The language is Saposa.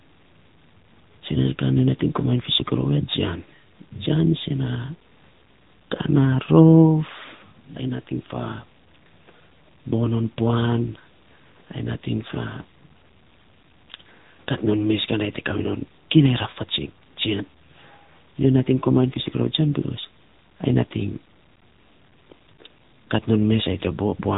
Sen na nyo nating komainy fisok rou ya. Jian. Jian sen na ka na rof ai nating fabo non ai nating fa kat non mes kan ai te kaminou kinai rafatsiny jian. Nyo nating komainy fisok rou jian becos ai nating kat nou mes ai te bo puan